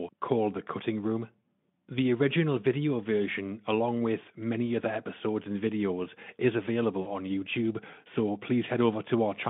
called The Cutting Room. The original video version, along with many other episodes and videos, is available on YouTube, so please head over to our